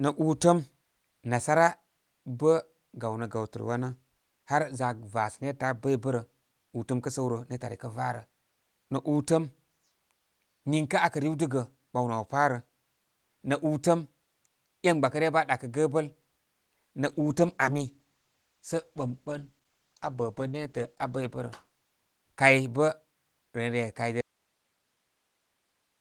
nə ūtəm nasara bə' gawnə gawtəl wanə har za vasə netə abəy bərə. Utəm kə' səw rə netə ari kə varə. Nə utəm niŋkə ata riwdəgə bawnə' aw pa rə. Nə utəm, en gbako ryə bə' aa doakə gəbəl nə' utəm, wani sə dimbin aa bə bon leratə abəyborə. kay bə ren in ki kay derə.